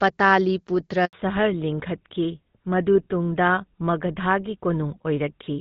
ꯄꯇꯥꯂꯤꯄꯨꯇ꯭ꯔ ꯁꯍꯔ ꯂꯤꯡꯈꯠꯈꯤ, ꯃꯗꯨ ꯇꯨꯡꯗ ꯃꯒꯙꯒꯤ ꯀꯣꯅꯨꯡ ꯑꯣꯏꯔꯛꯈꯤ꯫